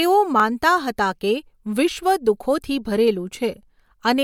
તેઓ માનતા હતા કે વિશ્વ દુઃખોથી ભરેલું છે અને